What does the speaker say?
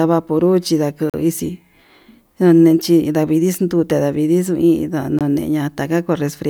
vapurut chindakudixi chinati ndavidi nrute ndavixu hi nadandeña kada ko'o resfriado